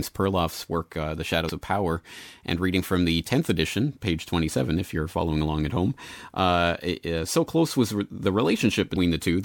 Perloff's work uh, the Shadows of Power, and reading from the 10th edition, page 27, if you're following along at home. Uh, uh, so close was re- the relationship between the two